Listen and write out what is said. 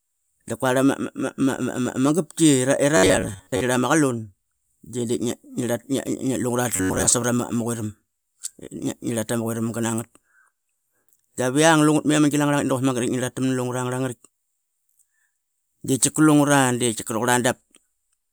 da qua iama gaptki ira iarliama kalun di dip lungara savra ma quiram. Daviang lungut ma ia ma gil angarlaritk di quasik magat ip ngia rlatam nanga rangavitk ditkika lungura ditkika rauqura Dap